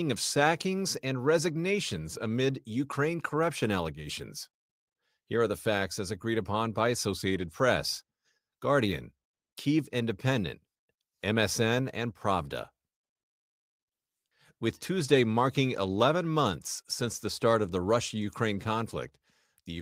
of sackings and resignations amid Ukraine corruption allegations. Here are the facts as agreed upon by Associated Press, Guardian, Kiev Independent, MSN, and Pravda. With Tuesday marking 11 months since the start of the Russia Ukraine conflict, the